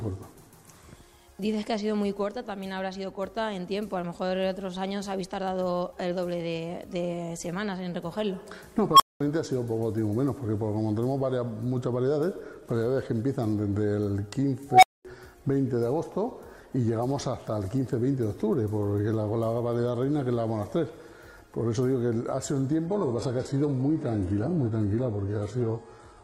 corta. Dices que ha sido muy corta, también habrá sido corta en tiempo. A lo mejor en otros años habéis tardado el doble de, semanas en recogerlo. No, prácticamente ha sido poco tiempo menos, porque como tenemos varias, muchas variedades, variedades que empiezan desde el 15-20 de agosto y llegamos hasta el 15-20 de octubre, porque la, la variedad reina que es la tres Por eso digo que ha sido en tiempo, lo que pasa es que ha sido muy tranquila, muy tranquila, porque ha sido